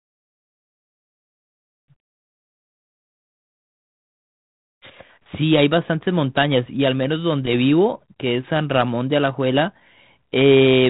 Sí, hay bastantes montañas y al menos donde vivo, que es San Ramón de Alajuela. eh,